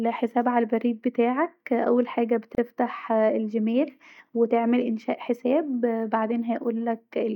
حساب علي البريد بتاعك اول خاخع بتفتح الچيميل وتعمل انشاء حساب بعدين هيقولك